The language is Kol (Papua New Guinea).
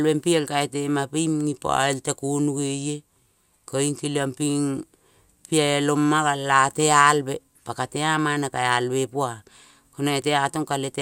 pe el kai temampe iung ipa el te konogeie koiung keling ping pialoma gal te alve. Pa katea mana ka alve poa. Nae tea tong kale te